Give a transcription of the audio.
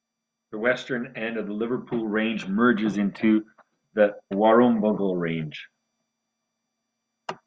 The western end of the Liverpool Range merges into the Warrumbungle Range.